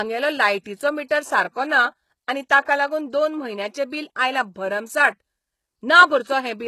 हांगेलो लायटिचो मीटर सारको ना आनी ताका लागून दोन म्हयन्यांचें बील आयलां भरमसाट. ना भरचों हें बिल